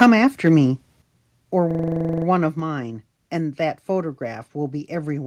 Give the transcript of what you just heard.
Come after me or one of mine, and that photograph will be everywhere